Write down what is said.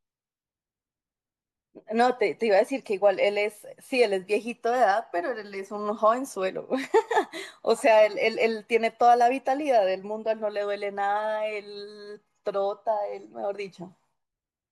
No, te, te iba a decir que igual él es, sí, él es viejito de edad, pero él es un jovenzuelo. O sea, él, él, él tiene toda la vitalidad del mundo, a él no le duele nada, él trota, él, mejor dicho.